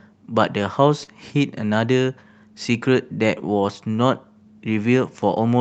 but the house hid another secret that was not revealed for almost